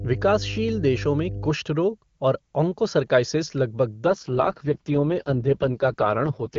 विकासशील देशों में कुष्ठ रोग और ऑङ्कोसर्काइसिस लगभग दस लाख व्यक्तियों में अंधेपन का कारण होते